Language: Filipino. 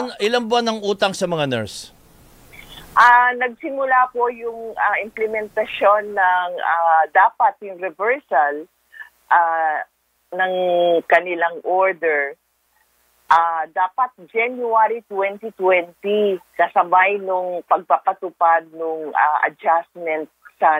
ilang buwan ang utang sa mga nurse? Uh, nagsimula po yung uh, implementasyon ng uh, dapat yung reversal uh, ng kanilang order uh, dapat January 2020 kasabay nung pagpapatupad nung uh, adjustment sa